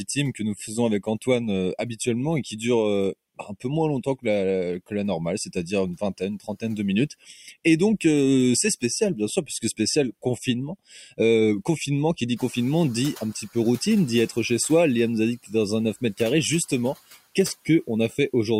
légitime que nous faisons avec Antoine euh, habituellement et qui dure euh, bah, un peu moins longtemps que la, que la normale, c'est-à-dire une vingtaine, trentaine de minutes. Et donc c'est spécial, bien sûr, puisque spécial confinement. confinement, qui dit confinement, dit un petit peu routine, dit être chez soi. Liam nous a dit que tu dans un 9 mètres carrés. Justement, qu'est-ce qu'on a fait aujourd'hui